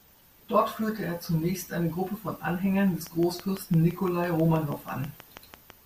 Dort führte er zunächst eine Gruppe von Anhängern des Großfürsten Nikolai Romanow an.